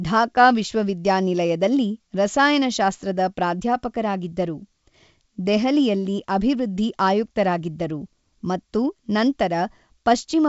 ಢಾಕಾ ವಿಶ್ವವಿದ್ಯಾನಿಲಯದಲ್ಲಿ ರಸಾಯನಶಾಸ್ತ್ರದ ಪ್ರಾಧ್ಯಾಪಕರಾಗಿದ್ದರು, ದೆಹಲಿಯಲ್ಲಿ ಅಭಿವೃದ್ಧಿ ಆಯುಕ್ತರಾಗಿದ್ದರು ಮತ್ತು ನಂತರ ಪಶ್ಚಿಮ